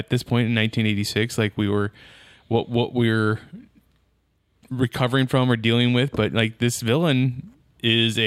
this point in 1986, like we were what what we're recovering from or dealing with, but like this villain is